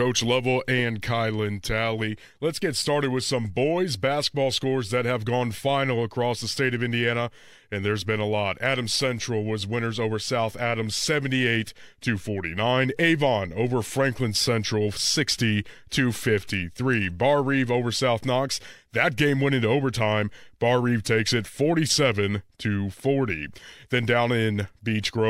Coach Lovell and Kylan Talley. Let's get started with some boys basketball scores that have gone final across the state of Indiana and there's been a lot. Adams Central was winners over South Adams 78 to 49. Avon over Franklin Central 60 to 53. Barr-Reeve over South Knox. That game went into overtime. Barr-Reeve takes it 47 to 40. Then down in Beech